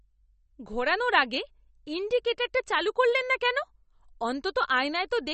ঘোরানোর আগে ইনডিকেটরটা চালু করলেন না কেন? অন্তত আয়নায় তো